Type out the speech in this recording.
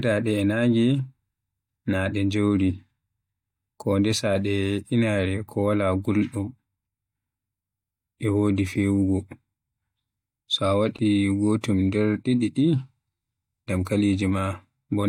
liraade e nange, naa de njori. ko ndesaade inaare ko wala guldum e wodi fewugo. so a wadi gotun nder didi di dankalije maada